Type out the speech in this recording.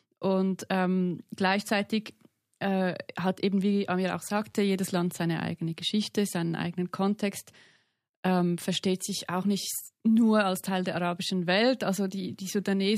Und ähm, gleichzeitig äh, hat eben, wie Amir auch sagte, jedes Land seine eigene Geschichte, seinen eigenen Kontext, ähm, versteht sich auch nicht nur als Teil der arabischen Welt. Also die, die Sudanesen,